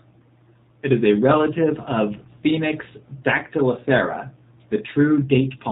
It is a relative of "Phoenix dactylifera", the true date